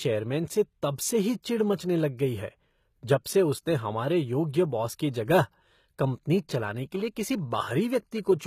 chairman से तब से ही चिढ़ मचने लग गई है जब से उसने हमारे योग्य बॉस की जगह कंपनी चलाने के लिए किसी बाहरी व्यक्ति को